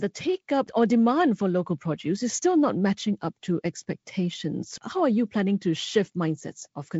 the take-up or demand for local produce is still not matching up to expectations. How are you planning to shift mindsets of